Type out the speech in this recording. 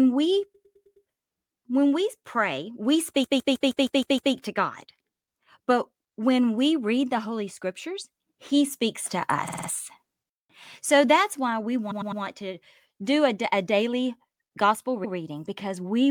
we when we pray, we speak to God. But when we read the holy scriptures, he speaks to us. So that's why we want to do a, a daily gospel reading because we